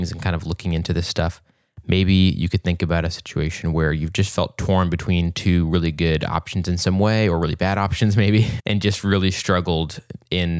and kind of looking into this stuff, maybe you could think about a situation where you've just felt torn between two really good options in some way, or really bad options, maybe, and just really struggled in